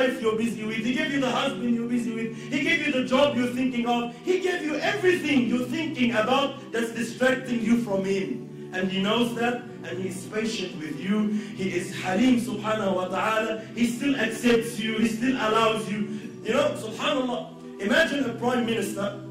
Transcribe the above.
wife you're busy with. He gave you the husband you're busy with. He gave you the job you're thinking of. He gave you everything you're thinking about that's distracting you from Him. And He knows that and He is patient with you. He is Halim subhanahu wa ta'ala. He still accepts you. He still allows you. You know, subhanAllah. Imagine a prime minister